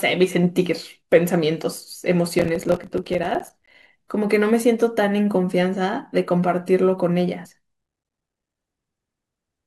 sé, mi sentir, pensamientos, emociones, lo que tú quieras. Como que no me siento tan en confianza de compartirlo con ellas.